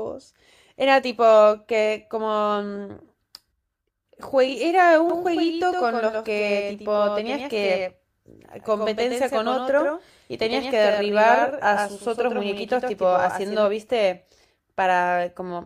gogos. Era tipo que como mm, jue- era un jueguito con los que tipo tenías que competencia con otro y tenías que derribar a sus otros muñequitos, tipo haciendo, viste, para como,